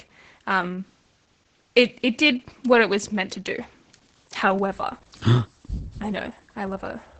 Um, it, it did what it was meant to do. However, I know, I love a